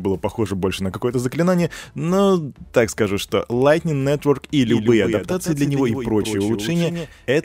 было похоже больше на какое-то заклинание, но так скажу, что Lightning Network и любые адаптации для него и прочие улучшения — это